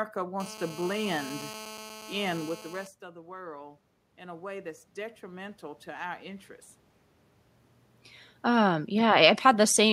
wants to blend in with the rest of the world in a way that's detrimental to our interests. Um, yeah, I've had the